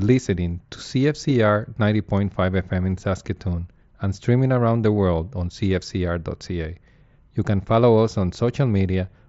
listening to CFCR 90.5 FM in Saskatoon and streaming around the world on cfcr.ca. You can follow us on social media